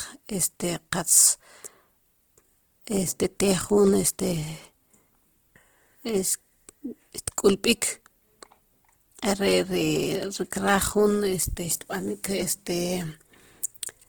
este q'atz este te jun este es- tk'ulb'ik' a re ri krar ju este xb'anik este